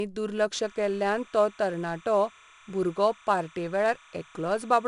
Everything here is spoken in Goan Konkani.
दुर्लक्ष केल्ल्यान तो तरणाटो भुरगो पार्टेवेळार एकलोच बाबडो